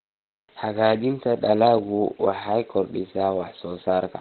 Hagaajinta dalaggu waxay caawisaa kordhinta wax soo saarka